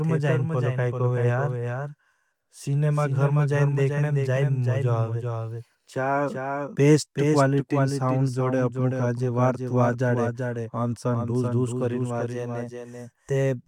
थेटर में जाएं पलो काई कोई यार सीने मा घर में जाएं देखने में जाएं मज़ो आओएं। चाएं पेस्ट क्वालिटीन साउन जोड़े अपनु काजे वार्थ वाजाडे। अन्सान धूस धूस करें वाजेन